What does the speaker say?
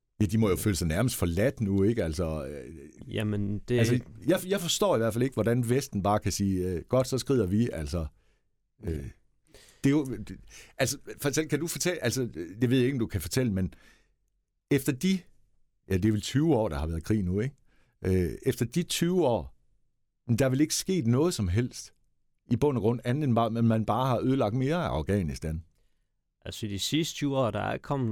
Ja, de må jo føle sig nærmest forladt nu, ikke? Altså, øh, Jamen, det... Altså, jeg, jeg forstår i hvert fald ikke, hvordan Vesten bare kan sige, øh, godt, så skrider vi, altså... Øh, det er jo... altså, fortæl, kan du fortælle... Altså, øh, det ved jeg ikke, om du kan fortælle, men efter de... Ja, det er vel 20 år, der har været krig nu, ikke? Øh, efter de 20 år, der vil ikke ske noget som helst i bund og grund, andet end bare, man bare har ødelagt mere af Afghanistan? Altså de sidste 20 år, der er kommet